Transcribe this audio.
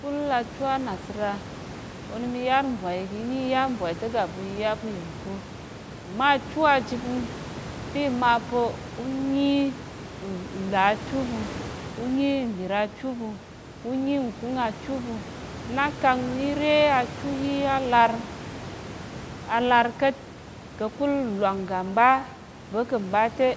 achu ánasəra onəm i yar mbwai yar mbwai te ga ɓu yáp ûyen ko, à má achu aji ɓu ti i ma pa̱ ú nyi nlà achu ɓu, ú nyi nlir achu ɓu, ú nyi nkúng achu ɓu, na kang í re achu yi á lar, a lar ka̱t. Ka̱kul nlwak ngga mɓa va̱ kà̱ mɓa te